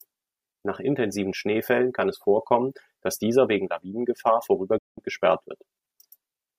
Nach intensiven Schneefällen kann es vorkommen, dass dieser wegen Lawinengefahr vorübergehend gesperrt wird.